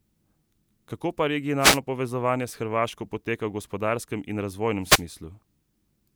Kako pa regionalno povezovanje s Hrvaško poteka v gospodarskem in razvojnem smislu?